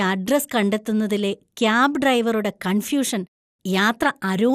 address കണ്ടെത്തുന്നതിലെ cab ഡ്രൈവറുടെ confusion‍ യാത്ര